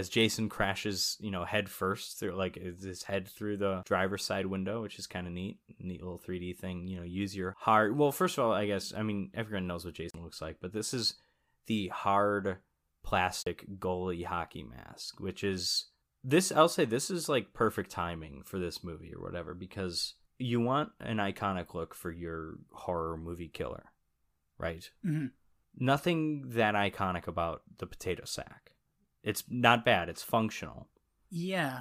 Jason crashes, you know, head first through like his head through the driver's side window, which is kind of neat, neat little 3D thing. You know, use your hard. Well, first of all, I guess I mean everyone knows what Jason looks like, but this is the hard plastic goalie hockey mask, which is this. I'll say this is like perfect timing for this movie or whatever because you want an iconic look for your horror movie killer, right? Mm-hmm nothing that iconic about the potato sack. It's not bad. It's functional. Yeah.